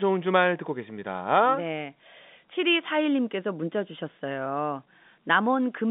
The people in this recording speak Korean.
좋은 주말 듣고 계십니다. 네. 7241님께서 문자 주셨어요. 남원